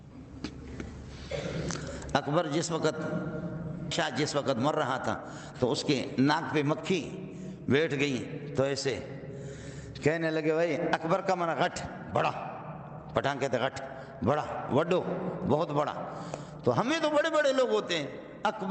अकबर जिस वक़्त शाह जिस वक़्त मर रहा था तो उसके नाक पे मक्खी बैठ गई तो ऐसे कहने लगे भाई अकबर का मना घट बड़ा पठान कहते घट बड़ा वडो बहुत बड़ा तो हमें तो बड़े बड़े लोग होते हैं अकबर